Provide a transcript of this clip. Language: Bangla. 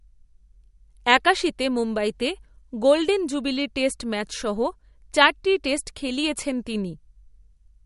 একাশিতে মুম্বইতে গোল্ডেন জুবিলি টেস্ট ম্যাচসহ, চারটি টেস্ট খেলিয়েছেন তিনি